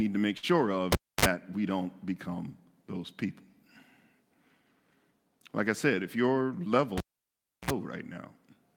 need to make sure of that we don't become those people. Like I said, if your level low right now,